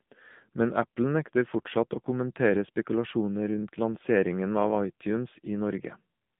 Men Apple nekter fortsatt å kommentere spekulasjoner rundt lanseringen av iTunes i Norge.